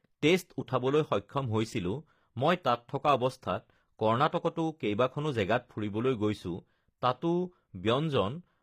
test উঠাবলৈ সক্ষম হৈছিলোঁ মই তাত থকা অৱস্থাত কৰ্ণাটকতো কেইবাখনো জেগাত ফুৰিবলৈ গৈছোঁ তাতো ব্য়ঞ্জন